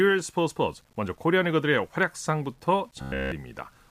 일요일 스포츠 스포츠. 먼저 코리안 리거들의 활약상부터 전해드립니다.